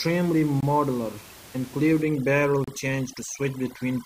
extremely modular, including barrel change to switch between